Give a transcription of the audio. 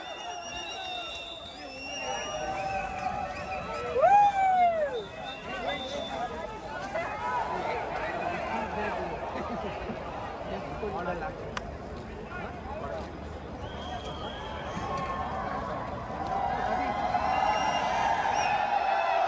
वाला लाख